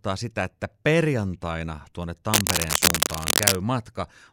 sitä, että perjantaina tuonne Tampereen suuntaan käy matka.